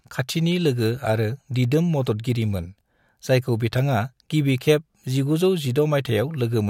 खाथिनि लोगो आरो दिदोम मददगिरि मोन, जायखौ बिथाङा गिबि खेब 1916 मायथाइयाव लोगो